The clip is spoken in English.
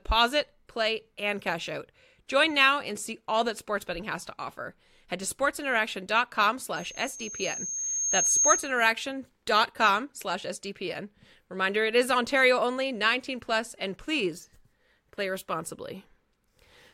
deposit, play, and cash out. Join now and see all that sports betting has to offer. Head to sportsinteraction.com slash SDPN. That's sportsinteraction.com slash SDPN. Reminder, it is Ontario only, 19 plus, and please play responsibly.